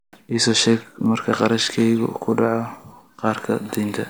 i soo sheeg marka qarashkaygu ku dhaco kaarka deynta